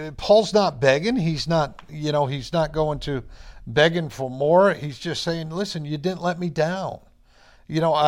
Paul's not begging. He's not, you know, he's not going to begging for more. He's just saying, listen, you didn't let me down. You know,